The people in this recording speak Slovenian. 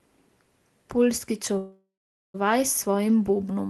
Poljski čuvaj s svojim bobnom.